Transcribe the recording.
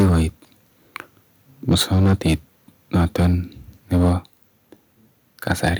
kikoit musangnatet notoon nebo kasari